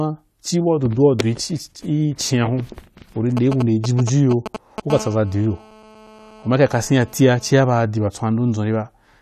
chi bua uri be i chinagun, uri ndeku ndei ji buguyo’i ukatsaza diu yo, uma ka kasau yatai chia a dibatswaa ndo nzun riba,